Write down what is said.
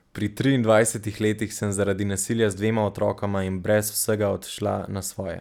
Pri triindvajsetih letih sem zaradi nasilja z dvema otrokoma in brez vsega odšla na svoje.